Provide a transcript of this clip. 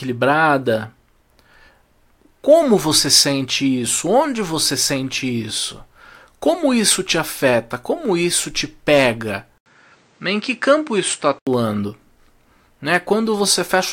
desequilibrada. Como você sente isso? Onde você sente isso? Como isso te afeta? Como isso te pega? Em que campo isso está atuando? Né? Quando você fecha